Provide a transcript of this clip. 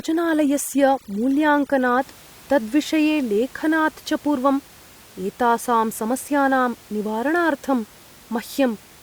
भोजनालयस्य मूल्याङ्कनात्, तद्विषये लेखनात् च पूर्वं एतासां समस्यानां निवारणार्थं मह्यम्